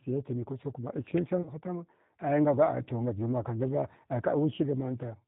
zaitimikuso kuma njkinsani vahatama aya ngagwal ayto ngat juwan makarndava ai kaəwiskada manta